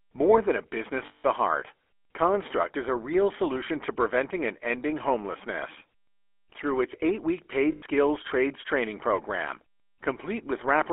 More than a business a heart. Construct is a real solution to preventing and ending homelessness. Through its eight week paid skills trades training program, complete with wraparound